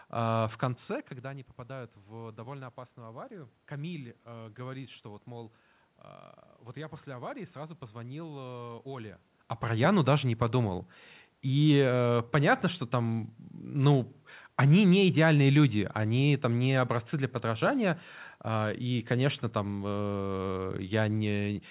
э, в конце, когда они попадают в довольно опасную аварию, Камиль говорит, что вот, мол, вот я после аварии сразу позвонил Оле, а про Яну даже не подумал. И э, понятно, что там, ну, они не идеальные люди, они там не образцы для подражания. Э, и, конечно, там э, я не,